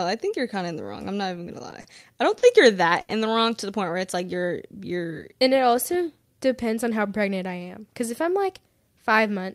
i think you're kind of in the wrong i'm not even gonna lie i don't think you're that in the wrong to the point where it's like you're you're and it also depends on how pregnant i am because if i'm like five months